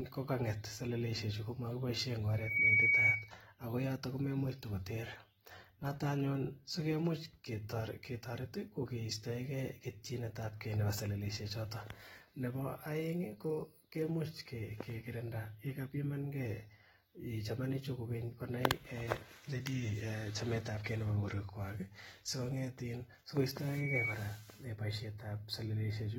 koganget seleleisiek chu ingomakibaishen en oret nenyalu akoyato komaimuch koter noton anyun asikomuch kotaret ih asikoistaeke ketyinetabke . Nebo aeng komuch kekirnda chamanik chu konai chametabke nebo borwekuag ih sikostaege kora boisiet tab seleleisiek chu